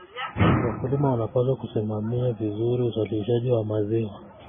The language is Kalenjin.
Wakulima wanapaswa kusimamia vizuri uzalishaji wa maziwa.